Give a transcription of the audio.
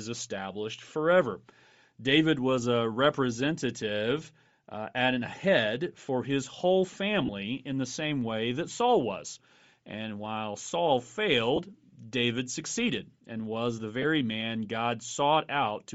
established forever. David was a representative uh, at an head for his whole family in the same way that Saul was. And while Saul failed, David succeeded and was the very man God sought out to